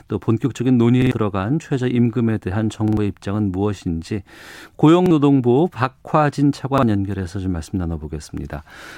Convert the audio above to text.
또 본격적인 논의에 들어간 최저 임금에 대한 정부의 입장은 무엇인지 고용노동부 박화진 차관 연결해서 좀 말씀 나눠보겠습니다.